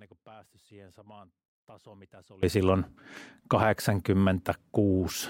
oli silloin 86